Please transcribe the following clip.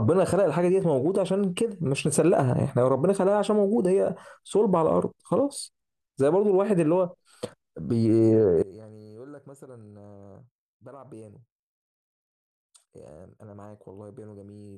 ربنا خلق الحاجه ديت موجوده عشان كده مش نسلقها احنا ربنا خلقها عشان موجوده هي صلب على الارض خلاص زي برضو الواحد اللي هو بي يعني يقول لك مثلا آه، بلعب بيانو يعني انا معاك والله بيانو جميل